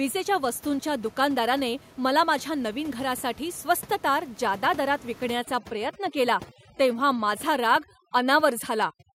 विजेच्या वस्तूंच्या दुकानदाराने मला माझ्या नवीन घरासाठी स्वस्त तार जादा दरात विकण्याचा प्रयत्न केला तेव्हा माझा राग अनावर झाला.